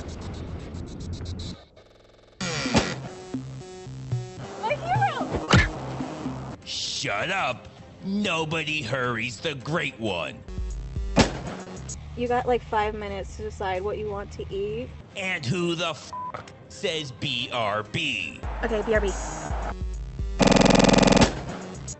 Shut up Nobody hurries the great one. You got like five minutes to decide what you want to eat. And who the fuck says BRB? Okay, BRB. Even though the